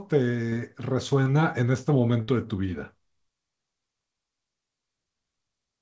te resuena en este momento de tu vida?